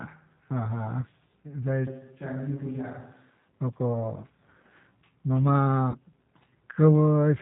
ajan vex ya'a yukuu ya'á noko yama'a koni